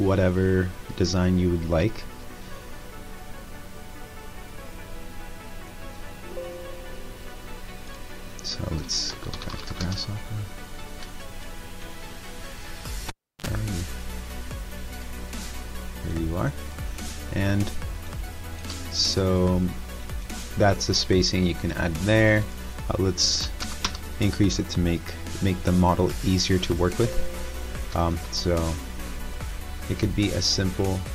whatever design you would like. So let's go back to Grasshopper. are you? There you are. And so that's the spacing you can add there. Uh, let's increase it to make make the model easier to work with. Um, so it could be as simple